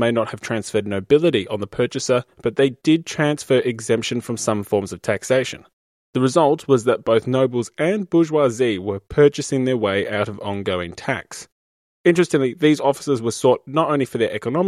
may not have transferred nobility on the purchaser, but they did transfer exemption from some forms of taxation. The result was that both nobles and bourgeoisie were purchasing their way out of ongoing tax. Interestingly, these offices were sought not only for their economic